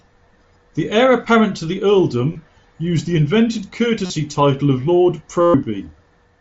The heir apparent to the earldom used the invented courtesy title of "Lord Proby".